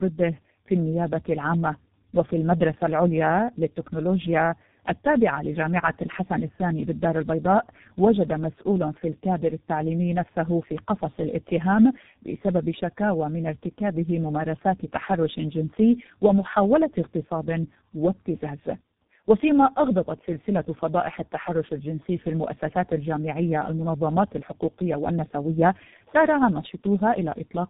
ضده في النيابة العامة وفي المدرسة العليا للتكنولوجيا التابعة لجامعة الحسن الثاني بالدار البيضاء وجد مسؤول في الكادر التعليمي نفسه في قفص الاتهام بسبب شكاوى من ارتكابه ممارسات تحرش جنسي ومحاولة اغتصاب وابتزاز وفيما أغضبت سلسلة فضائح التحرش الجنسي في المؤسسات الجامعية المنظمات الحقوقية والنسوية سارع ناشطوها إلى إطلاق